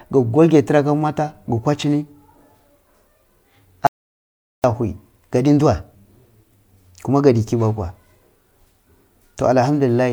gi koke tira aka murotah gi kwa chi ni ya wuyi ga di, di we kuma ga di kibaku toh allahamdullilahi